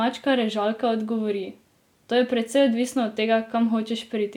mačka Režalka odgovori: "To je precej odvisno od tega, kam hočeš priti.